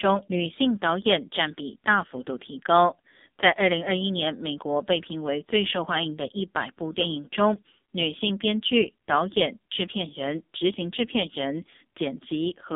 中女性导演占比大幅度提高。在二零二一年，美国被评为最受欢迎的一百部电影中，女性编剧、导演、制片人、执行制片人、剪辑和